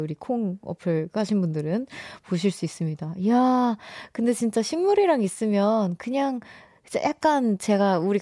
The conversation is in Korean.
우리 콩 어플 까신 분들은 보실 수 있습니다. 이야, 근데 진짜 식물이랑 있으면 그냥 약간 제가 우리